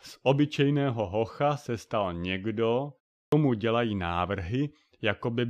z obyčejného hocha se stal někdo, komu dělají návrhy, jako by